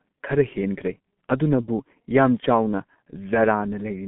ꯈꯔ ꯍꯦꯟꯒ꯭ꯔꯦ ꯑꯗꯨꯅꯕꯨ ꯌꯥꯝ ꯆꯥꯎꯅ ꯖꯥꯔꯥꯅ ꯂꯩꯔꯤꯅꯦ